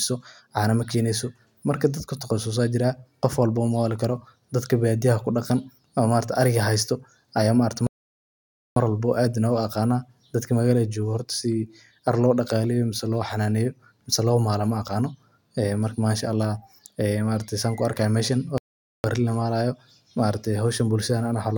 cana makeneyso marka danbe dad kutaqasuse aya jira dadka badiyaha jogo aya yaqana lakin dadka magalada jogo mayaqanan mase lo malo mayaqanan marka sitha an mesha ku arkayo maaragte hodhan bulshaada aya